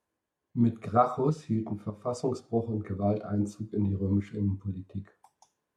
Mit Gracchus hielten Verfassungsbruch und Gewalt Einzug in die römische Innenpolitik.